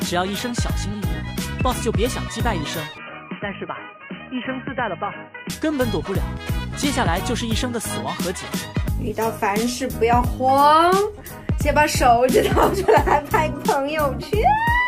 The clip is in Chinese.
只要一生小心翼翼，boss 就别想击败一生。但是吧，一生自带了 buff，根本躲不了。接下来就是一生的死亡和解。遇到凡事不要慌，先把手指掏出来拍个朋友圈。